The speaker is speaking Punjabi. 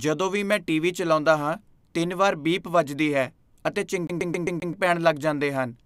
ਜਦੋਂ ਵੀ ਮੈਂ ਟੀਵੀ ਚਲਾਉਂਦਾ ਹਾਂ, ਤਿੰਨ ਵਾਰ ਬੀਪ ਵਜਦੀ ਹੈ ਅਤੇ ਚਿੰਗਾਰੇ ਪੈਣ ਲੱਗ ਜਾਂਦੇ ਹਨ